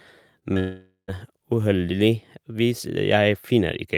Men uheldigvis jeg finner ikke